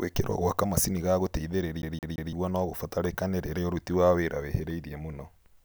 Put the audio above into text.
Gwĩkĩrwo gwa kamacini ga gũteithĩrĩria kũigua nogũbatarĩkane rĩrĩa ũruti wa wĩra wĩhĩrĩirie mũno